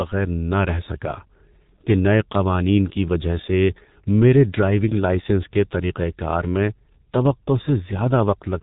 بغیر نہ رہ سکا کہ نئے قوانین کی وجہ سے میرے ڈرائیونگ لائسنس کے طریقہ کار میں توقع سے زیادہ وقت لگ